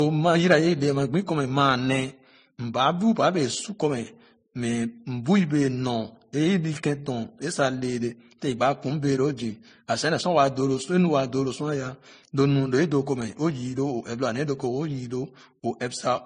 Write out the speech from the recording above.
so maa yira yah ile ama gbi kɔ maa nee mba bu ba é bee su kɔ mɛ m bui bee nyor e ini kèn ton é sa lɛɛlɛ sa i gbaa kum bee loo zii a siga ne sor waa é nu waa doo lo sor a yah lo nu lo é doo kɔ mɛ o yii loo o ɛp sa